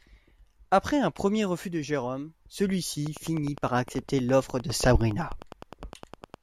Après un premier refus de Jérôme, celui-ci finit par accepter l'offre de Sabrina.